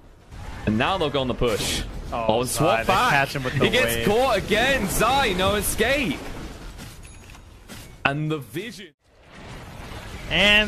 And now they'll go on the push. Oh, oh swap back. he gets wave. caught again. Zai, no escape. And the vision. And